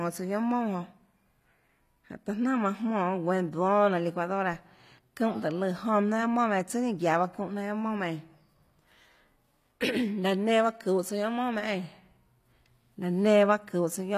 tsouã guiohà mounàjonãjánhå taã jnanà manã jmonè guenå dónâ nainhå licuadora çúnhã tùhå lùã jonã jnanà guiohà mounà meinhâ meínãtsùà ninâ guiaå bahâ çúnhã jnanà guiohà mounà meinhâ eínã laã nenã pahâ çuhå tsouã